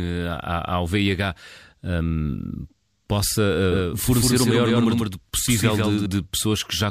ao VIH ehm, possa fornecer o maior número possível de, de pessoas que já